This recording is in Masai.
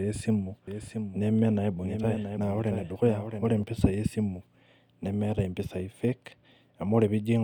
esimu neme inaibung'itae naa ore enedukuya ore impisai esimu nemeetae impisai fake amu ore piijo